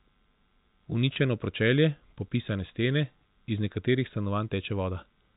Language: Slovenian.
Uničeno pročelje, popisane stene, iz nekaterih stanovanj teče voda.